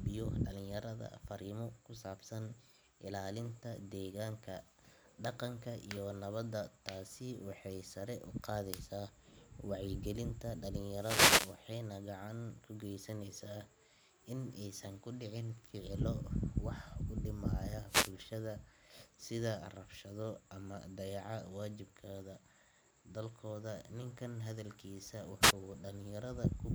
dalinyarada fariimo kusaabsan ilaalinta degaanka daqnka iyo nabada taasi waxey sari uqaadeysa wacyigalinta dalinyarada waxeyna gacan ugaysaneysa in eysan kudicin ficilo waxudimaaya bulshada sida rabshado ama dayaca waajibkada dalkooda. Ninkan hadalkiisa wuxu dalinyarada